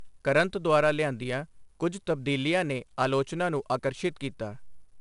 ਕਰੰਤ ਦੁਆਰਾ ਲਿਆਂਦੀਆਂ ਕੁਝ ਤਬਦੀਲੀਆਂ ਨੇ ਅਲੋਚਨਾ ਨੂੰ ਆਕਰਸ਼ਿਤ ਕੀਤਾ।